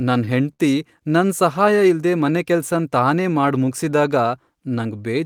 ನನ್ ಹೆಂಡ್ತಿ ನನ್ ಸಹಾಯ ಇಲ್ದೆ ಮನೆಕೆಲಸನ್ ತಾನೇ ಮಾಡ್ ಮುಗ್ಸಿದಾಗ ನಂಗ್